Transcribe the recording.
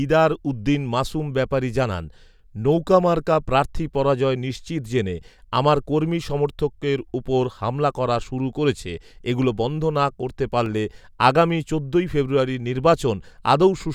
দিদার উ‌দ্দিন মাসুম ব্যাপারী জানান, ‌নৌকা মার্কা প্রার্থী পরাজয় নি‌শ্চিত জে‌নে আমার কর্মী সমর্থকের উপর হামলা করা শুরু ক‌রে‌ছে এগু‌লো বন্ধ না কর‌তে পার‌লে আগামী চোদ্দই ফেব্রুয়ারীর নির্বাচন আ‌দৌও